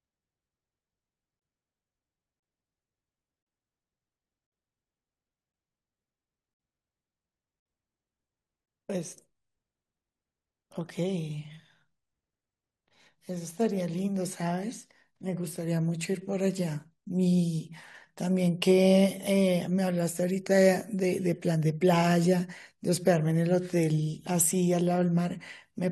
pues, ok. Eso estaría lindo, ¿sabes? Me gustaría mucho ir por allá. Y también que eh, me hablaste ahorita de, de- de plan de playa, de hospedarme en el hotel así al lado del mar, me